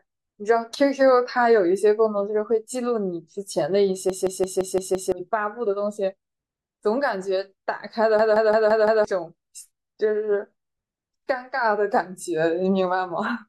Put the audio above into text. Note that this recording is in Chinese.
你知道 QQ 它有一些功能，就是会记录你之前的一些你发布的东西，总感觉打开的种就是尴尬的感觉，你明白吗？